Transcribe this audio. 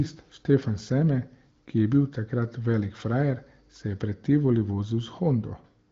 Štefan Seme, ki je bil takrat velik frajer, se je pred Tivoli vozil s Hondo.